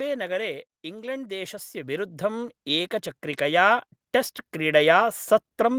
बाम्बेनगरे इङ्ग्लेण्ड्देशस्य विरुद्धं एकचक्रिकया टेस्ट्क्रीडया सत्रं